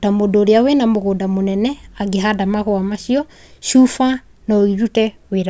ota mũndũ ũrĩa wĩna mũgúnda mũnene angĩhanda mahũa macio cuba noirute owĩra